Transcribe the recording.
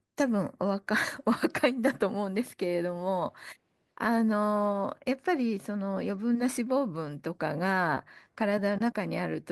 多分お若、お若いんだと思うんですけれども、あのーやっぱりその余分な脂肪分とかが体の中にあると